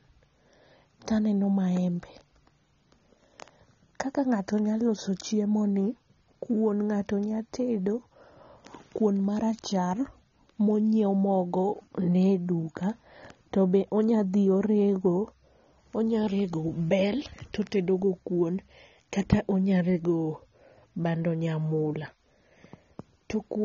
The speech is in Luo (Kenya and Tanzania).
to aneno maembe. Kaka ng'ato nya loso chiemo ni, kuon ng'ato nya tedo kuon ma rachar ma onyiew mogo ne duka. To be onya dhi orego, onya rego bel to otedo go kuon kata onya rego bando nyamula . To kuon